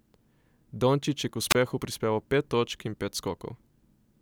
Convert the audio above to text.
Dončić je k uspehu prispeval pet točk in pet skokov.